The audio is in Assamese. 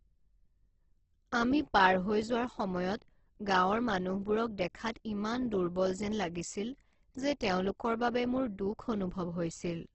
আমি পাৰ হৈ যোৱাৰ সময়ত গাঁৱৰ মানুহবোৰক দেখাত ইমান দুৰ্বল যেন লাগিছিল যে তেওঁলোকৰ বাবে মোৰ দুখ অনুভৱ হৈছিল।